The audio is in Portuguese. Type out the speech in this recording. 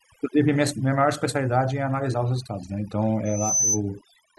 eu tive minha, minha maior especialidade é analisar os resultados, né? Então, ela, eu